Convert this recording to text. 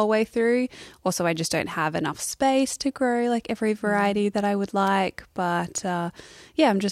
way through. Also, I just don't have enough space to grow like every mm-hmm. variety that I would like. But uh, yeah, I'm just